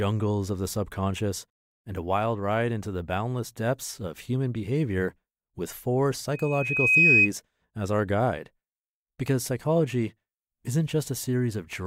jungles of the subconscious, and a wild ride into the boundless depths of human behavior with four psychological theories as our guide. Because psychology isn't just a series of